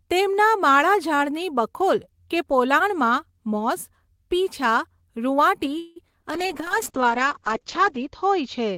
તેમના માળા ઝાડની બખોલ કે પોલાણમાં મૉસ, પીંછા, રુંવાટી, અને ઘાસ દ્વારા આચ્છાદીત હોય છે.